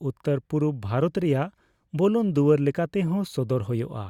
ᱩᱛᱛᱚᱨᱼᱯᱩᱨᱩᱵᱽ ᱵᱷᱟᱨᱚᱛ ᱨᱮᱭᱟᱜ ᱵᱚᱞᱚᱱ ᱫᱩᱣᱟᱹᱨ ᱞᱮᱠᱟᱛᱮᱦᱚᱸ ᱥᱚᱫᱚᱨ ᱦᱳᱭᱳᱜᱼᱟ